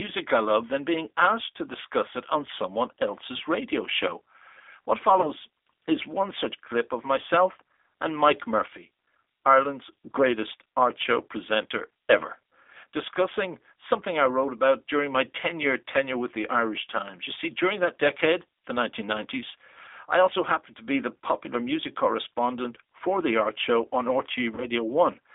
music I love, then being asked to discuss it on someone else's radio show. What follows is one such clip of myself and Mike Murphy, Ireland's greatest art show presenter ever, discussing something I wrote about during my 10 year tenure with the Irish Times. You see, during that decade, the 1990s, I also happen to be the popular music correspondent for The Art Show on RTE Radio 1,